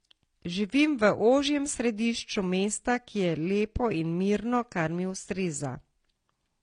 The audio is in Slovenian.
Živim v ožjem središču mesta, ki je lepo in mirno, kar mi ustreza.